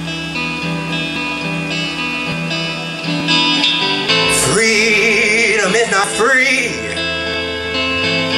Freedom is not free.